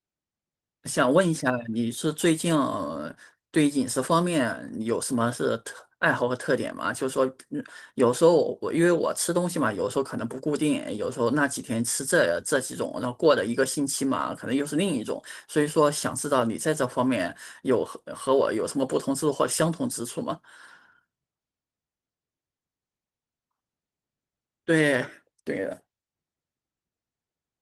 想问一下，你是最近呃对饮食方面有什么是特爱好和特点吗？就是说，嗯有时候我我因为我吃东西嘛，有时候可能不固定，有时候那几天吃这这几种，然后过了一个星期嘛，可能又是另一种。所以说，想知道你在这方面有和和我有什么不同之处或相同之处吗？对，对的，